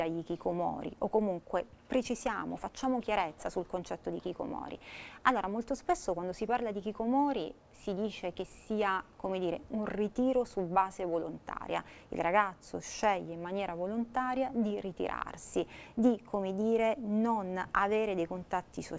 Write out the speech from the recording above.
dagli kikomori o comunque precisiamo, facciamo chiarezza sul concetto di kikomori. Allora, molto spesso quando si parla di kikomori si dice che sia, come dire, un ritiro su base volontaria. Il ragazzo ragazzo sceglie in maniera volontaria di ritirarsi, di come dire non avere dei contatti